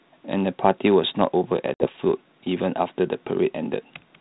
and the party was not over at float even after the parade ended